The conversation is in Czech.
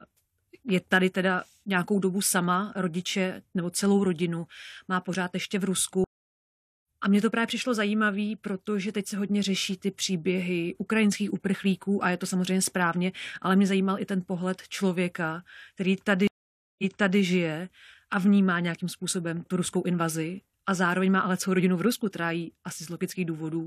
je tady teda nějakou dobu sama, rodiče nebo celou rodinu má pořád ještě v Rusku. A mně to právě přišlo zajímavé, protože teď se hodně řeší ty příběhy ukrajinských uprchlíků a je to samozřejmě správně, ale mě zajímal i ten pohled člověka, který tady žije a vnímá nějakým způsobem tu ruskou invazi a zároveň má ale celou rodinu v Rusku, která ji asi z logických důvodů